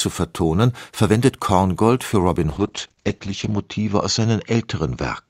zu vertonen, verwendet Korngold für Robin Hood etliche Motive aus seinen älteren Werken.